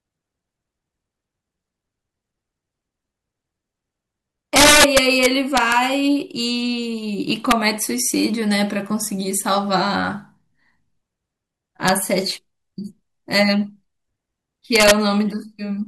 É, e aí ele vai e, e comete suicídio, né, pra conseguir salvar. As sete é, que é o nome do filme.